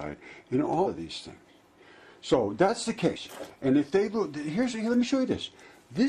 in all of these things. So that's the case. And if they look, here's here, let me show you this. This